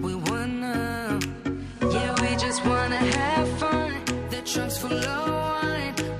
We wanna. Yeah, we just wanna have fun. The trunk's full of wine.